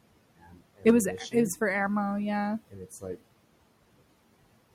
am- It was, it was for ammo, yeah. And it's like,